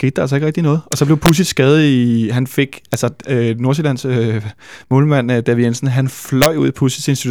skete der altså ikke rigtig noget. Og så blev Pussy skadet i... Han fik... Altså, øh, Nordsjællands øh, målmand, øh, David Jensen, han fløj ud i Pussys